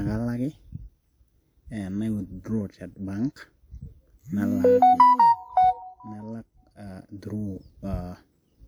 kalo ake nai withdraw te bank nalaaki nalak through